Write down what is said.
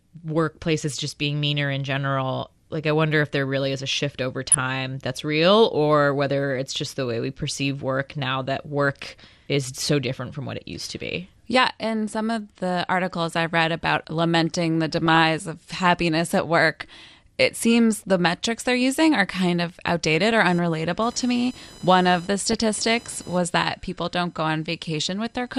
workplaces just being meaner in general like i wonder if there really is a shift over time that's real or whether it's just the way we perceive work now that work is so different from what it used to be yeah, and some of the articles I have read about lamenting the demise of happiness at work, it seems the metrics they're using are kind of outdated or unrelatable to me. One of the statistics was that people don't go on vacation with their